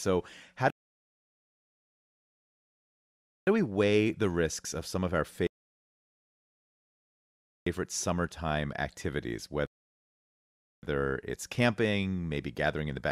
So, how do we weigh the risks of some of our favorite summertime activities, whether it's camping, maybe gathering in the